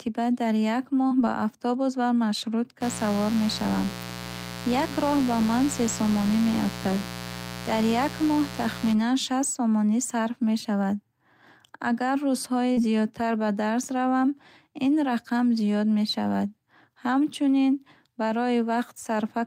дар як моҳ ба автобус ва маршрутка савор мешавам. Як роҳ ба ман се сомонӣ меафтад. Дар як моҳ тахминан шаст сомонӣ сарф мешавад. Агар рӯзҳои зиёдтар ба дарс равам, ин рақам зиёд мешавад. Ҳамчунин, барои вақт сарфа